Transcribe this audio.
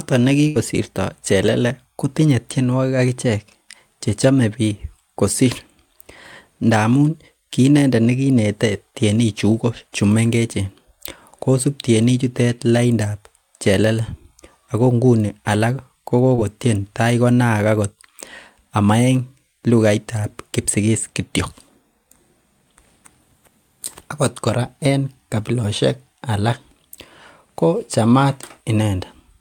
noto neki kosirto chelele kotinye tienuokik akichek che chome bik kosir. Ndamun ki inendet ne kiinete tienik chuigo che mengechen kosub tienik chuton laindab chelele Ako nguni alak ko kokotien itai konaak amen lukaitab kipsigis kiyo akot kora en kabilosiek alak ko chamat inendet.